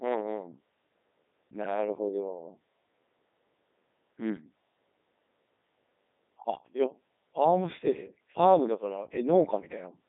うんうん。なるほど。うん。あ、いや、ファームステイ、ファームだから、え、農家みたいな、